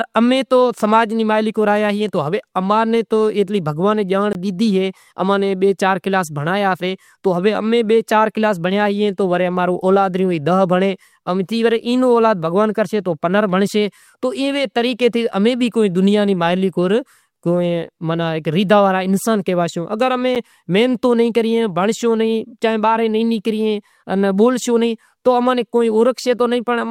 امیں تو سماج نا مالک ریا اماں نیں تو بھگوان نیں جانڑ ڈنی امیں بئے چار کلاس بھنڑیا تو اماں رو اولاد ریو اے داہ کلاس بھنڑیں۔ تو کہے تاں نے بھنڑی ڈیکھارنڑو اہے بھگوان نو کرم ایوو سے کہ ہوں بھنڑتو تو ماستر بدہاں نیں ونڑنتو، ہوں گھر پریوار میں بھنڑل ہتو تو ای ہوں بھنڑیس توں چیں بھنڑیس موں نے کو شیکھانڑ واڑو